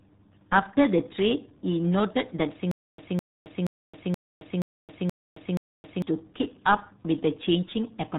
after the trip he noted that Singapore's to keep up with the changing